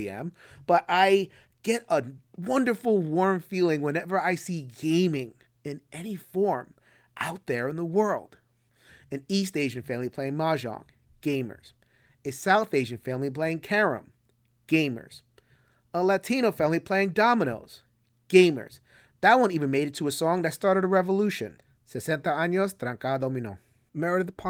am, but I get a wonderful, warm feeling whenever I see gaming in any form out there in the world. An East Asian family playing mahjong, gamers. A South Asian family playing carrom, gamers a Latino family playing dominoes. Gamers. That one even made it to a song that started a revolution. 60 años tranca domino. Meredith